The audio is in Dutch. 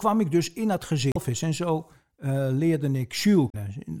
kwam ik dus in dat gezin Schelvis en zo eh, leerde ik Jules kennen,